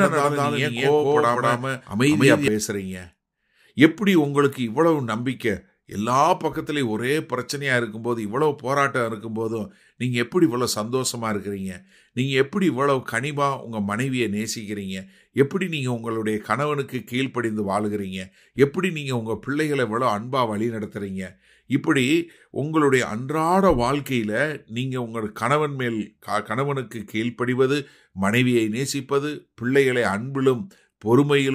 நடந்தாலும் நீங்கள் ஏன் கோவப்படாமல் அமைதியாக பேசுகிறீங்க எப்படி உங்களுக்கு இவ்வளவு நம்பிக்கை எல்லா பக்கத்துலேயும் ஒரே பிரச்சனையாக இருக்கும்போது இவ்வளோ போராட்டம் இருக்கும்போதும் நீங்கள் எப்படி இவ்வளோ சந்தோஷமாக இருக்கிறீங்க நீங்கள் எப்படி இவ்வளோ கனிவாக உங்கள் மனைவியை நேசிக்கிறீங்க எப்படி நீங்கள் உங்களுடைய கணவனுக்கு கீழ்ப்படிந்து வாழ்கிறீங்க எப்படி நீங்கள் உங்கள் பிள்ளைகளை இவ்வளோ அன்பாக வழி நடத்துகிறீங்க இப்படி உங்களுடைய அன்றாட வாழ்க்கையில் நீங்கள் உங்கள் கணவன் மேல் கணவனுக்கு கீழ்ப்படிவது மனைவியை நேசிப்பது பிள்ளைகளை அன்பிலும் பொறுமையிலும்